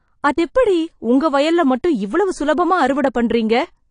அதெப்படி உங்க வயல்ல மட்டும் இவ்வளவு சுலபமா அறுவடை பண்றீங்க